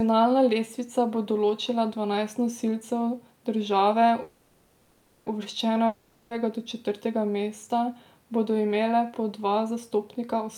Nacionalna lestvica bo določila dvanajst nosilcev, države, uvrščene prvega do četrtega mesta, bodo imele po dva zastopnika,